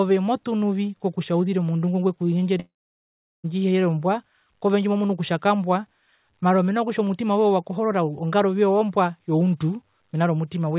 ove motunu vi kokutja uzire omundu ngwi ngwekuyendere ndji iheri ombwa, kove ndjimomunu kutja kambwa, mara mena rokutja ongaro yoye wakohorora, ongaro yoye ombwa youndu, mena romtima woye